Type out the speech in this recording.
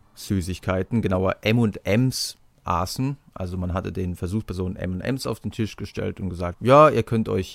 Süßigkeiten, genauer MMs, aßen. Also man hatte den Versuchspersonen MMs auf den Tisch gestellt und gesagt, ja, ihr könnt euch